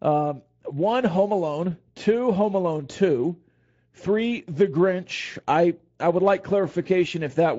Um, one Home Alone, two Home Alone two, three The Grinch. I I would like clarification if that